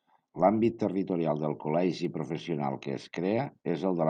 L'àmbit territorial del col·legi professional que es crea és el de